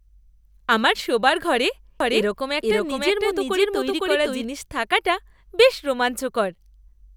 আমার শোবার ঘরে এরকম একটা নিজের মতো করে তৈরী করা জিনিস থাকাটা বেশ রোমাঞ্চকর।